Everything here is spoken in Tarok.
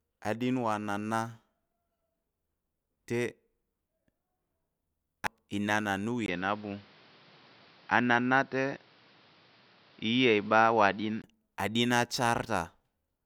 aɗin wa nanna te, inan a na uyen a ɓu, ananna te iya i ɓa wa aɗin, aɗin a char ta